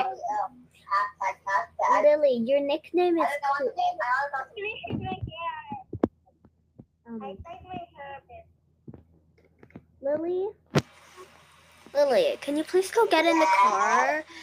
um, your nickname is. Lily. Lily, can you please go get in the car?